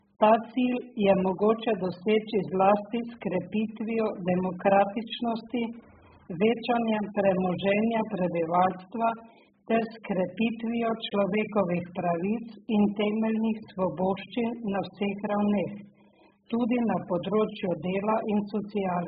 Ta cilj je mogoče doseči zlasti s krepitvijo demokratičnosti, večanjem premoženja prebivalstva ter s krepitvijo človekovih pravic in temeljnih svoboščin na vseh ravneh, tudi na področju dela in sociale.